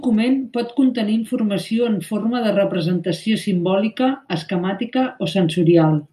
document pot contenir informació en forma de representació simbòlica, esquemàtica o sensorial.